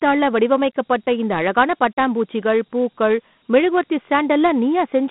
வடிவமைக்கப்பட்ட இந்த அழகான பட்டாம் பூச்சிகள், பூக்கள், மெழுகுவர்த்தி ஸ்டாண்ட் எல்லாம் நீயா செஞ்ச....